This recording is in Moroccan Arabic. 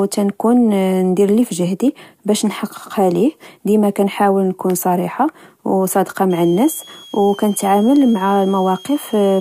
وتنكون ندير لفجهدي باش نحققها ليه دايماً كنحاول نكون صريح وصادق مع الناس، وكنتعامل مع المواقف